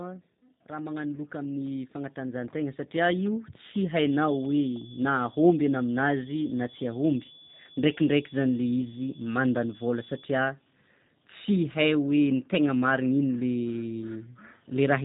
raha magnagno loka amy fagnatanjahantegna satria io tsy haignao hoe na ahom by ana aminazy na tsy ahomby ndrekindreky zany le izy mandany vola satria tsy hey hoe ny tegna marigny igny le le raha